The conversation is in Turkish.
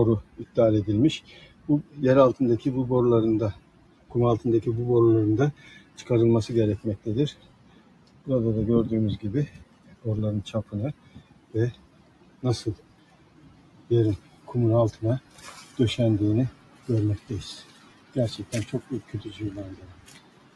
boru iptal edilmiş. Bu yer altındaki bu borularında kum altındaki bu boruların da çıkarılması gerekmektedir. Burada da gördüğümüz gibi boruların çapını ve nasıl yerin kumun altına döşendiğini görmekteyiz. Gerçekten çok ürkütücü bir manzara.